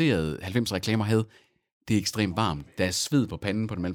90 reklamer havde. Det er ekstremt varmt. Der er sved på panden på dem mellemfløj.